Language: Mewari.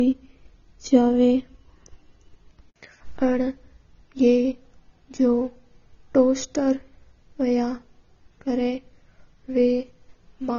टोस्टर हवा वा